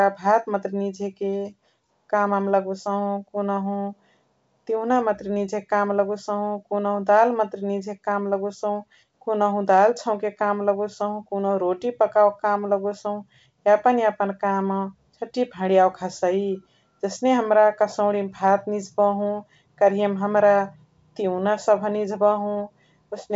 भात मतरे निझक काम मा लग्सहु, कुनुहु तिउना मतरे निझक काम लगोसहु, कुनुहु दाल मतरे निझक काम लगोसहु, कुनुहु दाल चौक के काम लगोसहु, कुनुहु रोटी पकाउ के काम लगोसहु यापन यापन काम चाटी भणियावाक काम हसइ । जसने हमरा कसौणी मा भात निझबहु, कर्हियामा हमरा तिउना सभ निझबहु ओसने